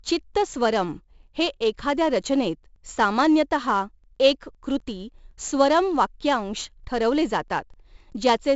चित्तस्वरम हे एखाद्या रचनेत, सामान्यतः एक कृती, स्वरम वाक्यांश ठरवले जातात, ज्याचे